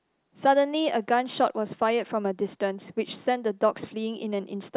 suddenly a gun shot was fired from a distance which sent the dogs fleeing in an instant